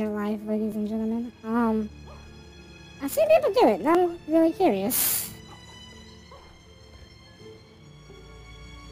alive, ladies and gentlemen. Um, I see people do it. Now I'm really curious.